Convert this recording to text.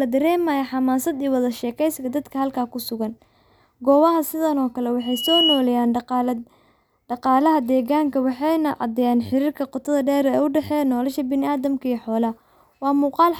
garaadka, xirfadaha fikirka iyo is-dhexgalka bulshada. suqa xolaha